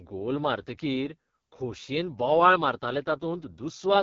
गोल मारतकीर खोशयेन बोवाळ मारताले तातूंत दुस्वास